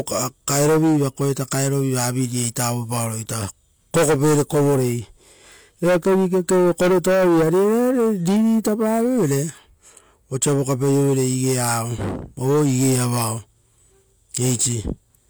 vokaerovi va koeta kaerovi vaviria aue paoro ita kokopere kovorei. Eakevi kekeio koretoavi, ari re riritapa vevere, osa vaka paiovere igei a-oo, o igei ava-ao. Eisi.